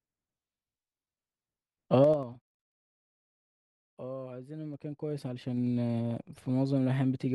اه اه عايزين المكان كويس علشان آه، في معظم الأحيان بتيجي